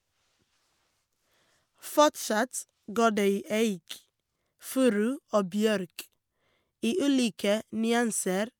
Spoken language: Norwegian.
Fortsatt går det i eik, furu og bjørk - i ulike nyanser